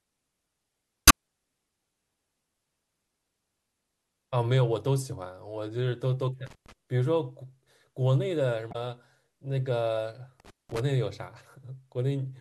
啊，没有，我都喜欢，我就是都都看，比如说国国内的什么那个内有啥，国内